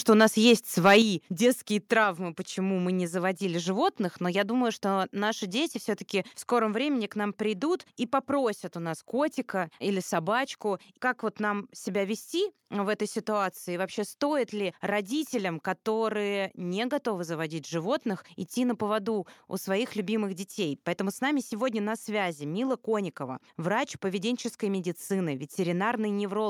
что у нас есть свои детские травмы, почему мы не заводили животных, но я думаю, что наши дети все-таки в скором времени к нам придут и попросят у нас котика или собачку, как вот нам себя вести в этой ситуации, вообще стоит ли родителям, которые не готовы заводить животных, идти на поводу у своих любимых детей. Поэтому с нами сегодня на связи Мила Коникова, врач поведенческой медицины, ветеринарный невролог,